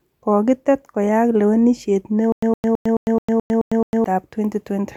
kokitet koyaak lewenisiet ne kenyitab 2020.